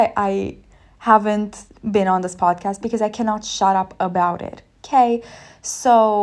I haven't been on this podcast because I cannot shut up about it. Okay. So,